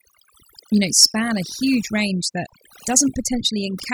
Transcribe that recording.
you know, span a huge range that doesn't potentially